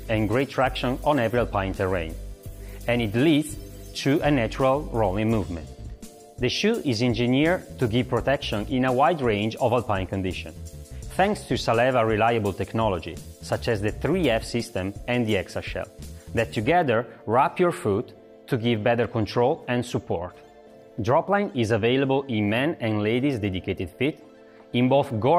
and great traction on every alpine terrain, and it leads to a natural rolling movement. The shoe is engineered to give protection in a wide range of alpine conditions, thanks to Salewa reliable technology, such as the 3F system and the EXA Shell, that together wrap your foot to give better control and support. Dropline is available in men and ladies dedicated fit in both